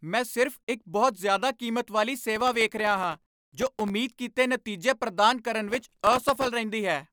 ਮੈਂ ਸਿਰਫ਼ ਇੱਕ ਬਹੁਤ ਜ਼ਿਆਦਾ ਕੀਮਤ ਵਾਲੀ ਸੇਵਾ ਵੇਖ ਰਿਹਾ ਹਾਂ ਜੋ ਉਮੀਦ ਕੀਤੇ ਨਤੀਜੇ ਪ੍ਰਦਾਨ ਕਰਨ ਵਿੱਚ ਅਸਫ਼ਲ ਰਹਿੰਦੀ ਹੈ।